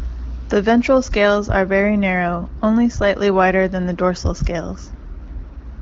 The ventral scales are very narrow, only slightly wider than the dorsal scales.